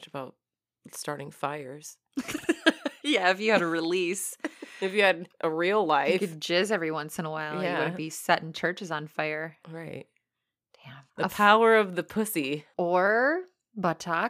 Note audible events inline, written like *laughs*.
about starting fires. *laughs* *laughs* yeah, if you had a release, if you had a real life, you could jizz every once in a while. Yeah. You wouldn't be setting churches on fire. Right. Damn. The power of the pussy. Or buttocks.